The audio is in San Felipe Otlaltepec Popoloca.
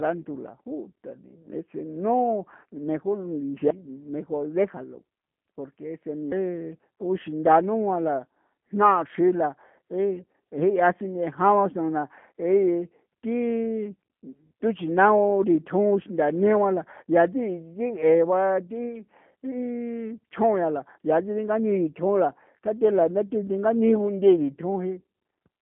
Tarantula uta ese no mejor dejalo porque ese ani uxindaa nuala jna chrii la e je'a sineja sona e ti thuchi naa uritjun xindaa nda neua la yaa ti dige'e ba ti ti chuya la yaa ti tsinga'ni thjo la kathe lantha ti denga'ni gundee tjunji.